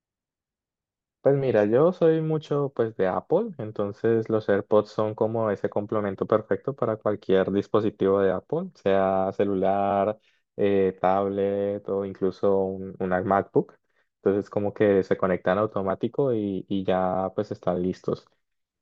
Pues mira, yo soy mucho pues de Apple, entonces los AirPods son como ese complemento perfecto para cualquier dispositivo de Apple, sea celular, eh, tablet o incluso un- una MacBook. Entonces como que se conectan automático y, y ya pues están listos.